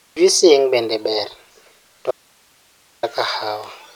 Juicing bende ber, to kahawa.